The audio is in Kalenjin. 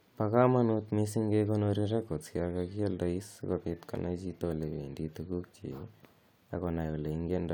Bo kamanut mising kekipeni records yon kagialdois sigopit konai chito olependi tugukchik ak konai ole ingendoi